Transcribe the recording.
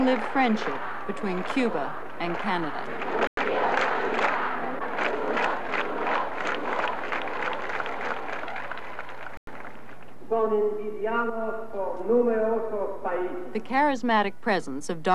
live friendship between Cuba and Canada. The charismatic presence of